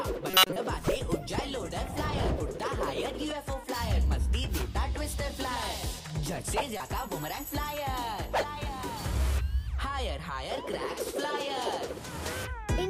button दबाते उठ जाए लोडर फ्लायर उड़ता हायर यूएफओ फ्लायर मस्ती देता ट्विस्टर फ्लायर झट से जाता boomerang flyer flyer higher higher cracks flyer